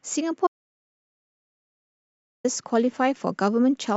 Singapore centres qualify for government child